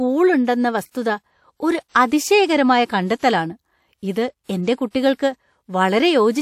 School ഉണ്ടെന്ന വസ്തുത ഒരു അതിശയകരമായ കണ്ടെത്തലാണ്. ഇത് എന്‍റെ കുട്ടികൾക്ക് വളരെ